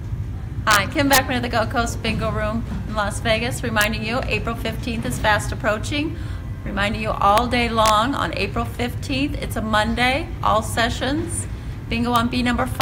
Hi, Kim Beckman of the Gold Coast Bingo Room in Las Vegas, reminding you April 15th is fast approaching. Reminding you all day long on April 15th, it's a Monday, all sessions. Bingo on B number